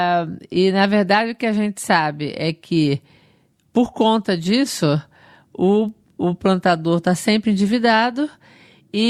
e, na verdade, o que a gente sabe é que, por conta disso, o, o plantador está sempre endividado